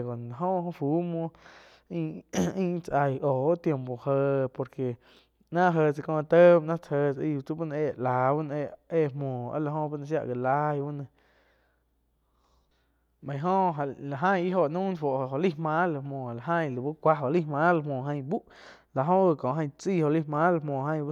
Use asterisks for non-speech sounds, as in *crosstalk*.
lá oh jo fu muo ain *noise* ain ih tsá aíh óh oh tiempo jéh por que náh jéh tsá có te muo náh tsá éh tsa ain tsi ba nóh éh láh éh-éh muoh áh láh shia gá lai bu. Baig jóh la ain íh óho naum nai fuo óh jo laih máh la muoh ain lau cuá, máh la muo ain bú, láh go ji có ain chaíh oh laig mah la muo ain úh